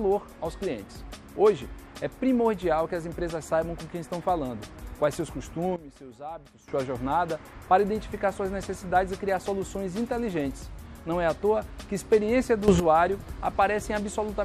valor aos clientes. Hoje é primordial que as empresas saibam com quem estão falando, quais seus costumes, seus hábitos, sua jornada, para identificar suas necessidades e criar soluções inteligentes não é à toa que experiência do usuário aparece em absolutamente